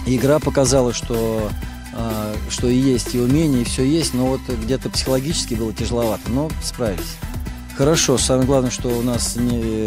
игра показала, что, э, что и есть, и умение, и все есть, но вот где-то психологически было тяжеловато, но справились. Хорошо, самое главное, что у нас не